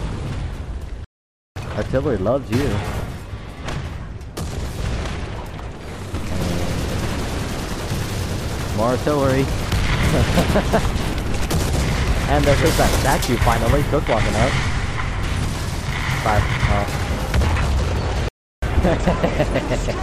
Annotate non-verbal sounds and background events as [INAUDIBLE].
Artillery loves you. More artillery. [LAUGHS] and there goes that statue finally. Cook walking up. Five. Oh. [LAUGHS]